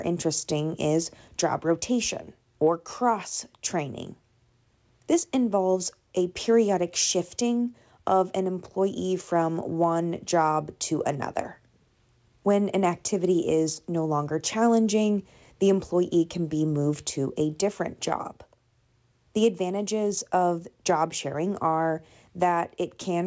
interesting is job rotation or cross training. This involves a periodic shifting of an employee from one job to another. When an activity is no longer challenging, the employee can be moved to a different job. The advantages of job sharing are that it can